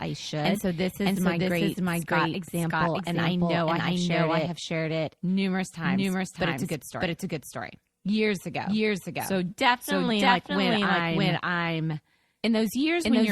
I should. And so this is my great Scott example, and I know I have shared it numerous times, but it's a good story years ago. So definitely like when I'm in those